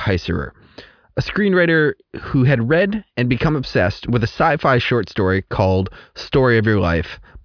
Heisserer, a screenwriter who had read and become obsessed with a sci fi short story called Story of Your Life